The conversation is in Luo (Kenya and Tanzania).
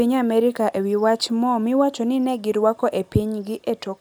piny Amerika ewi wach moo miwachoni negirwako e pinjgi e tok